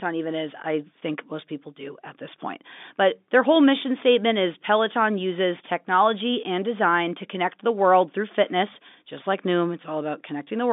even is, I think most people do at this point. But their whole mission statement is Peloton uses technology and design to connect the world through fitness, just like Noom. It's all about connecting the